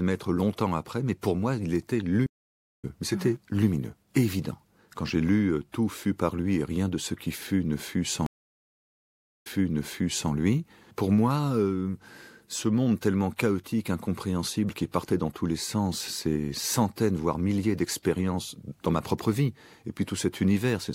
l'admettre longtemps après, mais pour moi, il était lumineux. c'était ah. lumineux, évident. Quand j'ai lu euh, Tout fut par lui et rien de ce qui fut ne fut sans lui, pour moi, euh, ce monde tellement chaotique, incompréhensible, qui partait dans tous les sens, ces centaines, voire milliers d'expériences dans ma propre vie, et puis tout cet univers,